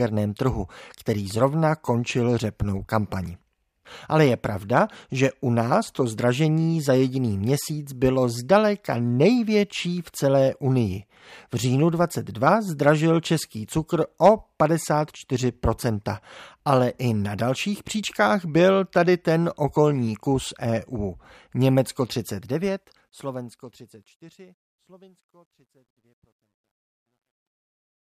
cukerném trhu, který zrovna končil řepnou kampani. Ale je pravda, že u nás to zdražení za jediný měsíc bylo zdaleka největší v celé Unii. V říjnu 22 zdražil český cukr o 54% ale i na dalších příčkách byl tady ten okolní kus EU. Německo 39, Slovensko 34, Slovinsko 32%. Mnohem víc než v